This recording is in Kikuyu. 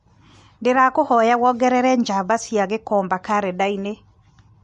ngũkwĩhoya wongerere njamba cia gikomba karenda-inĩ